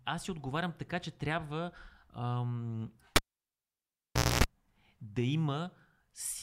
аз си отговарям така, че трябва ам, да има